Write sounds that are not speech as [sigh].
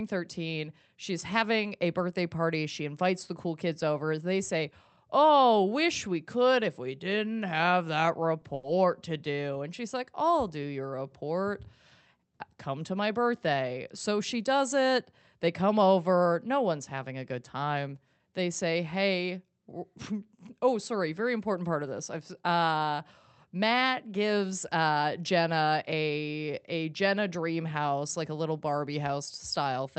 13. She's having a birthday party. She invites the cool kids over. They say, "Oh, wish we could if we didn't have that report to do." And she's like, "I'll do your report. Come to my birthday." So she does it. They come over. No one's having a good time. They say, "Hey, [laughs] oh, sorry, very important part of this. I've uh, Matt gives uh, Jenna a a Jenna dream house, like a little Barbie house style